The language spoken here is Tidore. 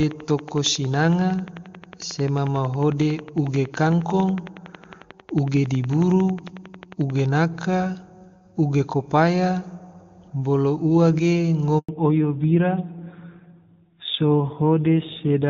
toko sinanga, sema mahode uge kangkong, uge diburu, uge naka, uge kopaya, bolo ua ge, ngom oyo bira so hode sedaba